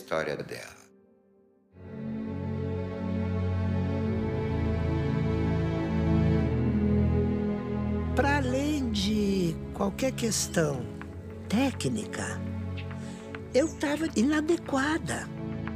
história dela. Para além de qualquer questão técnica, eu estava inadequada